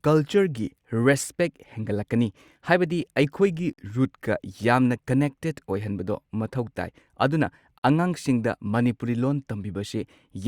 ꯀꯜꯆꯔꯒꯤ ꯔꯦꯁꯄꯦꯛ ꯍꯦꯟꯒꯠꯂꯛꯀꯅꯤ ꯍꯥꯏꯕꯗꯤ ꯑꯩꯈꯣꯏꯒꯤ ꯔꯨꯠꯀ ꯌꯥꯝꯅ ꯀꯅꯦꯛꯇꯦꯗ ꯑꯣꯏꯍꯟꯕꯗꯣ ꯃꯊꯧ ꯇꯥꯏ ꯑꯗꯨꯅ ꯑꯉꯥꯡꯁꯤꯡꯗ ꯃꯅꯤꯄꯨꯔꯤ ꯂꯣꯟ ꯇꯝꯕꯤꯕꯁꯤ